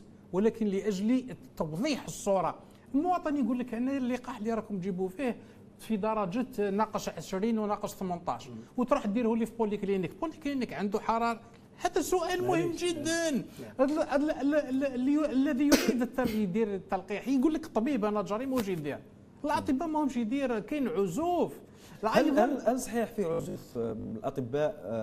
ولكن لاجل توضيح الصوره المواطن يقول لك انا اللقاح اللي راكم تجيبوه فيه في درجه ناقص 20 وناقص 18 وتروح ديره لي في بوليكلينيك بوليكلينيك عنده حراره نعم. هذا سؤال مهم جدا الذي يريد يدير التلقيح يقول لك الطبيب انا جاري واش يدير الاطباء همش يدير كاين عزوف هل, هل هل صحيح في عزوف آه، الاطباء